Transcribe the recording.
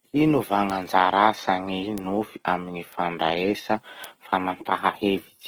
Ino va gn'anjara asan'ny nofy amy gny fandraisa fanampaha hevitsy?